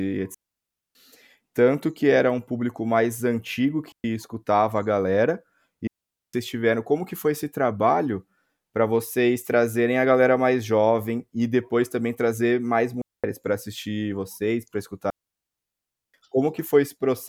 e Tanto que era um público mais antigo que escutava a galera, e vocês tiveram. Como que foi esse trabalho para vocês trazerem a galera mais jovem e depois também trazer mais mulheres para assistir vocês, para escutarem Como que foi esse processo?